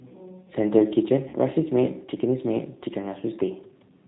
central kitchen rice is made chicken is made Chicken Rice will stay